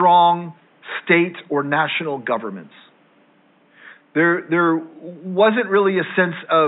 strong state or national governments. There, there wasn't really a sense of